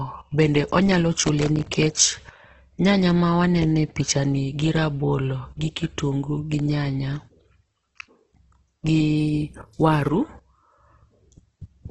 bende onyalochule nikech nyanya ma waneno e pichani gi rabolo gi kitungu gi nyanya gi waru